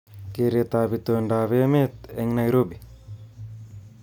Keretab itondoab emet eng Nairobi